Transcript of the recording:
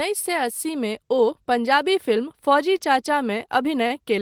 उन्नैस सए अस्सीमे ओ पंजाबी फिल्म 'फौजी चाचा' मे अभिनय